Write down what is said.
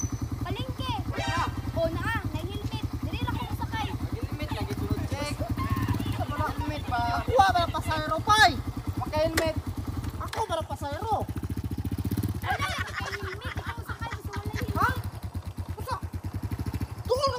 Palengke. O na ah, nahilmit. Dili ra ko sakay. Helmet, lagi tulod check. Eh. Sa mga helmet ba? Wa ba pasayro pay? Maka helmet. Ako ba pasayro?